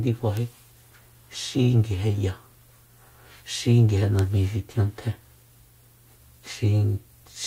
ndifají xí nguije ya xi nguije najmí xi tjian ntjé xi-